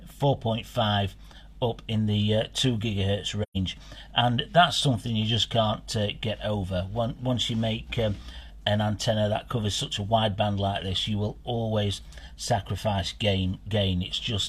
4.5 up in the uh, 2 gigahertz range and that's something you just can't uh, get over once you make um, an antenna that covers such a wide band like this, you will always sacrifice gain. gain. It's just